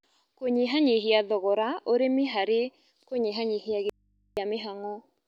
Kũnyihanyihia thogora ũrĩmi harĩ kũnyihanyihia kĩa mĩhang'o